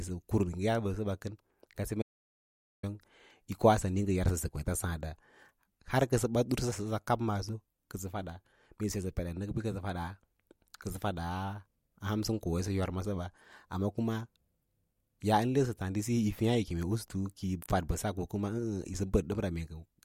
kurum sə ɓa yo kaa yi koa sami sə yarsə sə kweeta saãda har kəsə bad udrsosa kab maaso kəsəfada, mee sə se sə peɗenə kiyi kem kəsə fada kə fada ham sən koya sə yôma səba, amma kuma yaa ən lesəsə tǎǎdi siyí yi fîîyâ yí keme usu kiyi fad bəss ko ə̌ə̌ ə̌ə̌ yi bəd ɗəmra imee